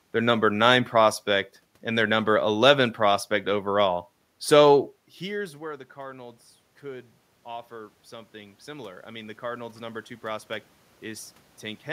their number nine prospect, and their number 11 prospect overall. So here's where the Cardinals could offer something similar. I mean, the Cardinals' number two prospect is Tink